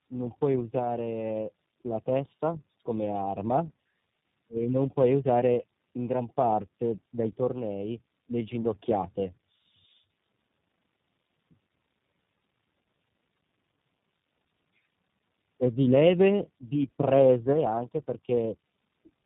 non puoi usare la testa come arma e non puoi usare in gran parte dai tornei le ginocchiate. e di leve, di prese anche perché